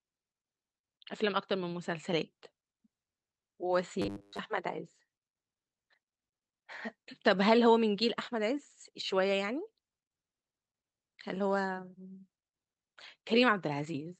أفلام أكتر من مسلسلات وسيم مش أحمد عز طب هل هو من جيل احمد عز شويه يعني هل هو كريم عبد العزيز